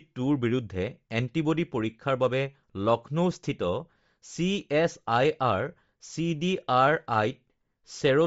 ২ৰ বিৰুদ্ধে এণ্টিবডী পৰীক্ষাৰ বাবে লক্ষ্ণৌস্থিত চিএছআইআৰ চিডিআৰআইত